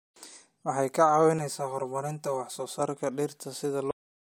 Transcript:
Waxay ka caawisaa horumarinta wax soo saarka dhirta loo